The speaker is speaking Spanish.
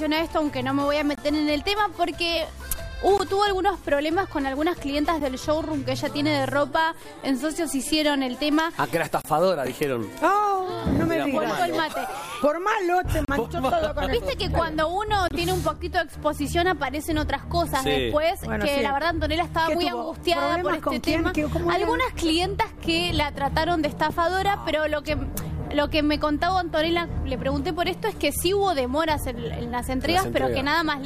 a esto, aunque no me voy a meter en el tema, porque Uh, tuvo algunos problemas con algunas clientas del showroom que ella tiene de ropa. En socios hicieron el tema. Ah, que era estafadora, dijeron. Oh, no me digas. Por, malo. Por malo te manchó todo con Viste que cuando uno tiene un poquito de exposición aparecen otras cosas después. que la verdad Antonella estaba muy angustiada por este tema. Algunas clientas que la trataron de estafadora, pero lo que lo que me contaba Antonella, le pregunté por esto, es que sí hubo demoras en, las, entregas, pero que nada más